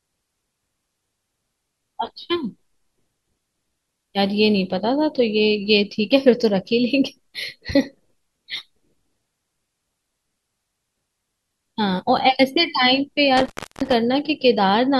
अच्छा यार ये नहीं पता था तो ये ये ठीक है फिर तो रख ही लेंगे हाँ और ऐसे टाइम पे यार करना कि केदारनाथ